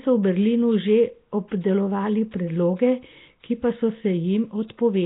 so v Berlinu že obdelovali predloge, ki pa so se jim odpovedali.